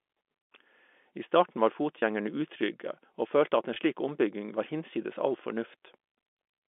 I starten var fotgjengerne utrygge og følte at en slik ombygging var hinsides all fornuft.